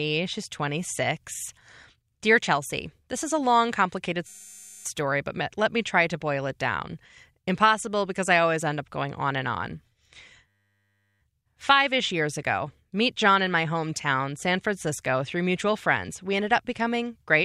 She's 26. Dear Chelsea, this is a long, complicated story, but let me try to boil it down. Impossible because I always end up going on and on. Five ish years ago, meet John in my hometown, San Francisco, through mutual friends. We ended up becoming great